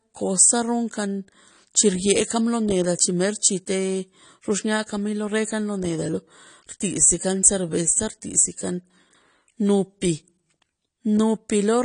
sbill su